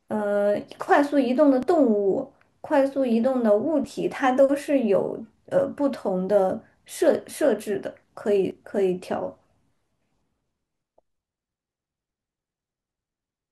呃快速移动的动物、快速移动的物体，它都是有呃不同的设设置的，可以可以调。